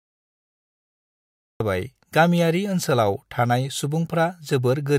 जाबाय - गामियारि ओनसोलाव थानाय सुबुंफ्रा जोबोर